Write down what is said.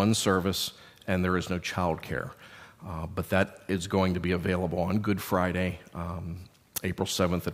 service and there is no childcare. Uh, but that is going to be available on Good Friday, um, April 7th at